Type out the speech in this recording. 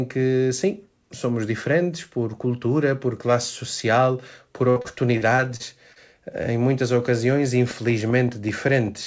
que, sim, somos diferentes por cultura, por classe social, por oportunidades, eh, em muitas ocasiões, infelizmente, diferentes.